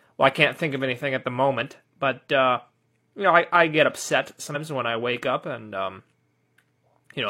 well, I can't think of anything at the moment, but uh, you know, I, I get upset sometimes when I wake up and um, you know,